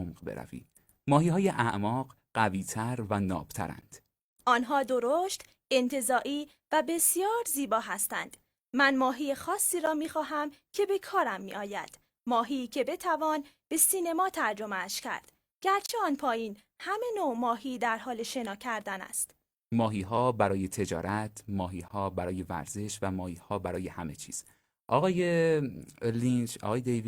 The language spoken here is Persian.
عمق بروی ماهی های اعماق تر و نابترند آنها درشت، انتظاعی و بسیار زیبا هستند من ماهی خاصی را می خواهم که به کارم می آید ماهی که بتوان به سینما ترجمهش کرد گرچه آن پایین همه نوع ماهی در حال شنا کردن است ماهی ها برای تجارت، ماهی ها برای ورزش و ماهی ها برای همه چیز. آقای لینچ، آقای دیوید